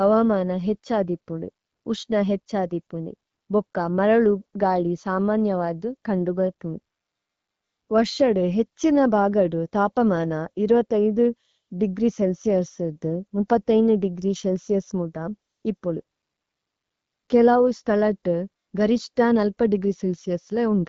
ഹവമന ഹേഛ്ഛദിപുനു। ഉശ്ന ഹേഛ്ഛദിപുനു। ബോക്ക മരലു ഗലി സമന്യവദു കന്ദുഗഥുനു। വശദു ഹേഛ്ഛിന ബഗദു തപമന ദേഗ്രീ ചേല്സിഉസ് ര്ഥു, ദേഗ്രീ ചേല്സിഉസ് മുദമ് ഇപുലു। കേലൌ സ്തലത്തു ഗരിശ്തന് അല്പ ദേഗ്രീ ചേല്സിഉസ് ലേ ഉന്ദു।